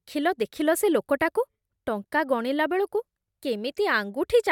ଦେଖିଲ ଦେଖିଲ, ସେ ଲୋକଟାକୁ! ଟଙ୍କା ଗଣିଲା ବେଳକୁ କେମିତି ଆଙ୍ଗୁଠି